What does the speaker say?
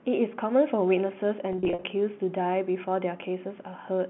it is common for witnesses and the accused to die before their cases are heard